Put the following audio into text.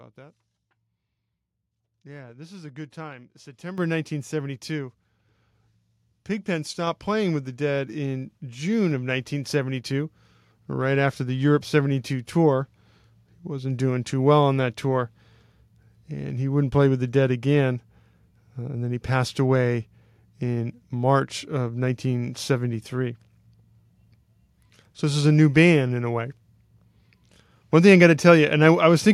about that. Yeah, this is a good time. September 1972. Pigpen stopped playing with the Dead in June of 1972, right after the Europe 72 tour. He wasn't doing too well on that tour, and he wouldn't play with the Dead again. Uh, and then he passed away in March of 1973. So this is a new band in a way. One thing I got to tell you, and I, I was